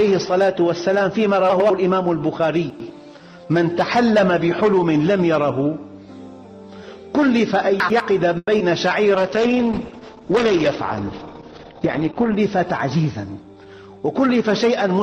الصلاة والسلام فيما رواه الإمام البخاري من تحلم بحلم لم يره كلف أن يعقد بين شعيرتين ولن يفعل يعني كلف تعجيزا وكلف شيئا